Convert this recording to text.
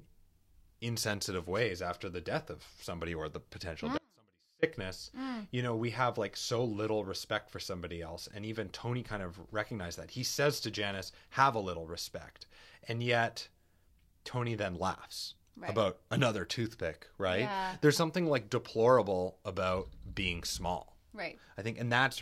insensitive ways after the death of somebody or the potential mm. death sickness mm. you know we have like so little respect for somebody else and even tony kind of recognized that he says to janice have a little respect and yet tony then laughs right. about another toothpick right yeah. there's something like deplorable about being small right i think and that's